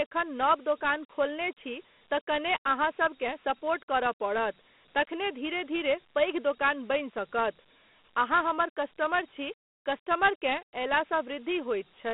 एखन नव दोकान खोलने छी तँ कने अहाँसबकेँ सपोर्ट करय पड़त तखने धीरे धीरे पैघ दोकान बनि सकत। अहाँ हमर कस्टमर छी, कस्टमरकेँ अयलासँ वृद्धि होइत छै।